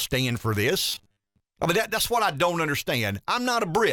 stand for this? I mean, that, that's what I don't understand. I'm not a Brit.